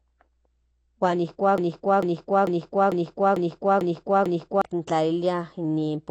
huan ijkuakon yikintlalilia ni